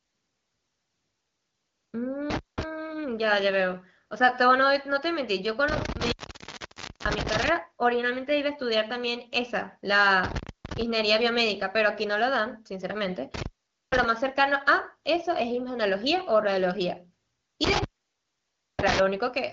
Mm, ya, ya veo. O sea, todo no, no te mentí. Yo cuando carrera, originalmente iba a estudiar también esa, la ingeniería biomédica, pero aquí no lo dan, sinceramente. más cercano a eso es imagenología o radiología. Y Lo único que